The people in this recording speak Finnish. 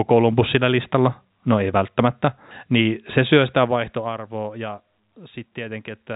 Columbus sillä listalla, no ei välttämättä, niin se syö sitä vaihtoarvoa ja sitten tietenkin, että